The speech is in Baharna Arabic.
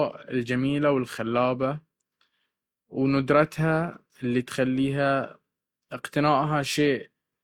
الجميلة والخلابة وندرتها اللي تخليها اقتنائها شيء